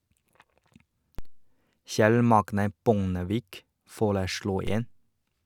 Kjell Magne Bondevik, foreslo en.